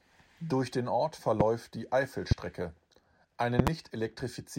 Durch den Ort verläuft die Eifelstrecke, eine nicht elektrifizierte